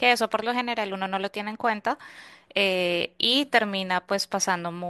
que eso por lo general uno no lo tiene en cuenta eh, y termina pues pasando